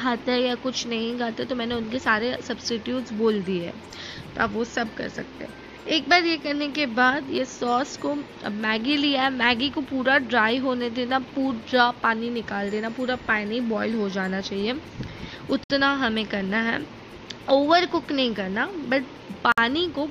खाते या कुछ नहीं खाते तो मैंने उनके सारे सब्सटीट्यूट्स बोल दिए तो आप वो सब कर सकते हैं एक बार ये करने के बाद ये सॉस को अब मैगी लिया है मैगी को पूरा ड्राई होने देना पूरा पानी निकाल देना पूरा पानी बॉईल हो जाना चाहिए उतना हमें करना है ओवर कुक नहीं करना बट पानी को